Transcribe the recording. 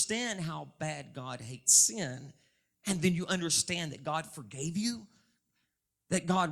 understand how bad God hates sin, and then you understand that God forgave you, that God